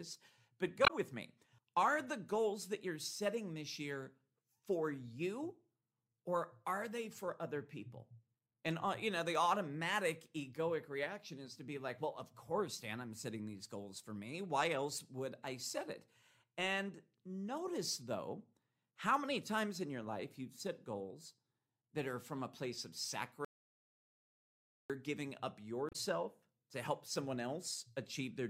but go with me. Are the goals that you're setting this year for you or are they for other people? And uh, you know, the automatic egoic reaction is to be like, "Well, of course, Dan, I'm setting these goals for me. Why else would I set it?" And notice though, how many times in your life you've set goals that are from a place of sacrifice giving up yourself to help someone else achieve their